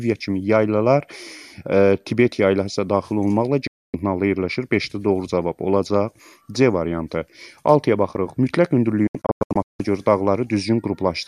kimi yaylalar ə, e, Tibet yaylası daxil olmaqla geosinqnalda yerləşir. 5-də doğru cavab olacaq. C variantı. 6-ya baxırıq. Mütləq hündürlüyün azalmasına görə dağları düzgün qruplaşdırın.